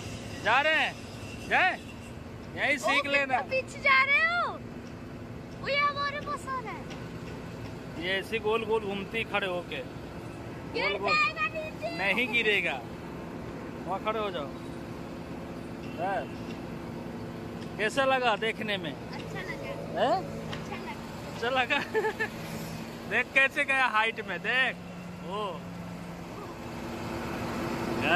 जा रहे हैं जय यही सीख लेना पीछे जा रहे हो ये हमारे पास आ रहा है ये ऐसी गोल गोल घूमती खड़े होके गोल गोल नहीं गिरेगा वहाँ खड़े हो जाओ कैसा लगा देखने में अच्छा, अच्छा लगा अच्छा लगा देख कैसे गया हाइट में देख ओ है